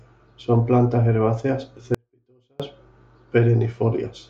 Son plantas herbáceas cespitosas perennifolias.